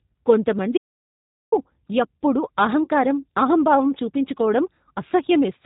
కొంతమంది ఎప్పుడూ అహంకారం, అహంభావం చూపించుకోవడం అసహ్యమేస్తుంది.